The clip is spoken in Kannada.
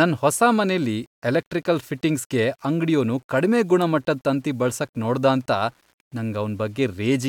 ನನ್ ಹೊಸ ಮನೆಲಿ ಎಲೆಕ್ಟ್ರಿಕಲ್ ಫಿಟ್ಟಿಂಗ್ಸ್ಗೆ ಅಂಗ್ಡಿಯೋನು ಕಡ್ಮೆ ಗುಣಮಟ್ಟದ್ ತಂತಿ ಬಳ್ಸಕ್ ನೋಡ್ದಾಂತ ನಂಗ್ ಅವ್ನ್ ಬಗ್ಗೆ ರೇಜಿಗೆ